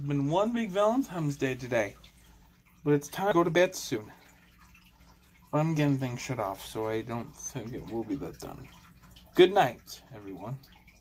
been one big Valentine's Day today. But it's time go to bed soon. But I'm getting things shut off, so I don't think it will be that done. Good night, everyone.